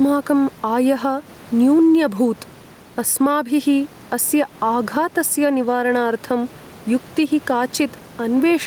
अस्माकं आयः न्यून्यभूत्! अस्माभिः अस्य आघातस्य निवारणार्थं युक्तिः काचिद् अन्वेष्टव्या।